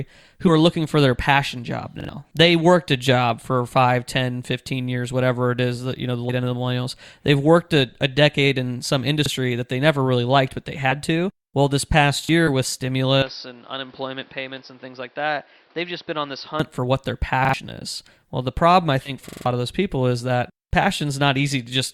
who are looking for their passion job now. They worked a job for 5, 10, 15 years, whatever it is, that you know, the late end of the millennials. They've worked a, a decade in some industry that they never really liked, but they had to. Well, this past year with stimulus and unemployment payments and things like that, they've just been on this hunt for what their passion is. Well, the problem I think for a lot of those people is that passion's not easy to just